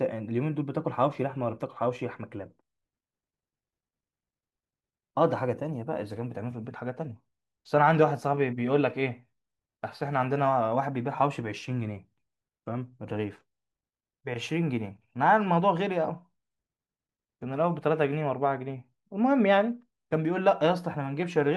اليومين دول بتاكل حواوشي لحمه ولا بتاكل حواوشي لحمه كلاب اه ده حاجه تانية بقى اذا كان بتعمل في البيت حاجه تانية بس انا عندي واحد صاحبي بيقول لك ايه اصل احنا عندنا واحد بيبيع حواوشي ب 20 جنيه فاهم من الرغيف ب 20 جنيه انا عارف الموضوع غالي قوي كان الاول ب 3 جنيه و4 جنيه المهم يعني كان بيقول لا يا اسطى احنا ما نجيبش الرغيف